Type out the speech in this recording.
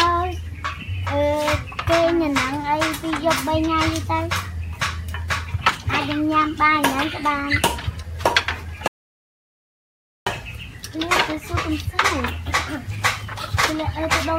កអឺគេញ៉ាំហ្នឹងអីពីយប់3ថ្ងៃទៅអាចញ៉ាំបាយហ្នឹងក៏បាននេះគឺសុខកំសាន្តគឺអត់ទៅដល